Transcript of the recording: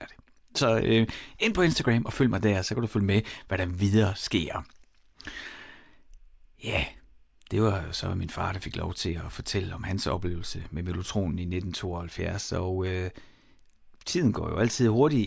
jeg det. Så øh, ind på Instagram og følg mig der, så kan du følge med, hvad der videre sker. Ja, yeah. det var jo så min far, der fik lov til at fortælle om hans oplevelse med Melotronen i 1972, og øh, tiden går jo altid hurtigt